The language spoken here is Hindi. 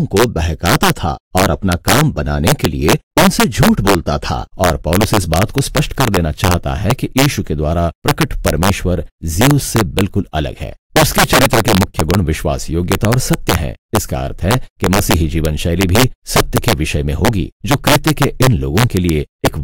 को बहकाता था और अपना काम बनाने के लिए उनसे झूठ बोलता था और पॉलुस इस बात को स्पष्ट कर देना चाहता है कि ईशु के द्वारा प्रकट परमेश्वर जीव से बिल्कुल अलग है उसके चरित्र के मुख्य गुण विश्वास योग्यता और सत्य हैं। इसका अर्थ है कि मसीही जीवन शैली भी सत्य के विषय में होगी जो कृत्य के इन लोगों के लिए एक